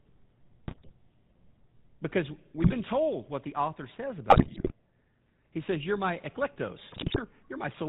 Because we've been told what the author says about you. He says, You're my eklektos. You're, you're my